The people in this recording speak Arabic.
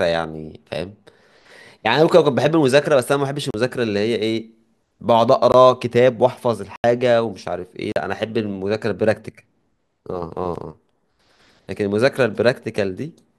يعني فاهم يعني انا ممكن اكون بحب المذاكره بس انا ما بحبش المذاكره اللي هي ايه بقعد اقرا كتاب واحفظ الحاجه ومش عارف ايه لا انا احب المذاكره البراكتيكال اه اه اه لكن المذاكره البراكتيكال دي